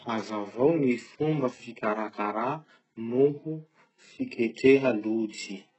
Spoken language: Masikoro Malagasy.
Hazavao ny fomba fikarakarà noho fiketreha lojy.